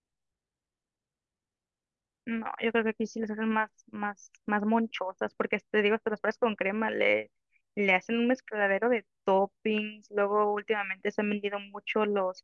No, yo creo que aquí sí les hacen más, más, más monchosas, porque te digo, hasta las fresas con crema le, le hacen un mezcladero de toppings. Luego últimamente se han vendido mucho los